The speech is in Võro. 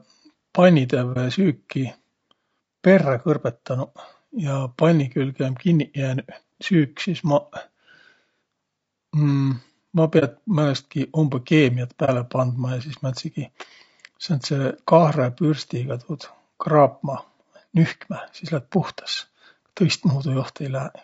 pannitävve süüki perrä kõrbõtanuq ja panni külge um kinniq jäänüq süük, sis maq ma piät määnestki umbõ keemiät pääle pandma ja sis määntsegi sääntse kahrõ pürstiga tuud kraapma, nühkmä. Sis lätt puhtas. Tõistmuudu joht ei lääq.